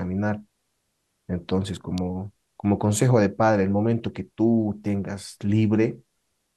caminar. Entonces, como, como consejo de padre, el momento que tú tengas libre,